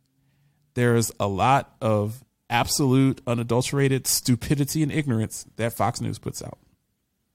There's a lot of absolute unadulterated stupidity and ignorance that Fox News puts out.